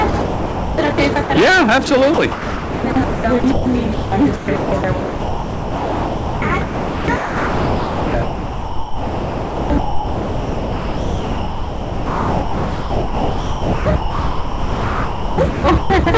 Yeah, absolutely. Thank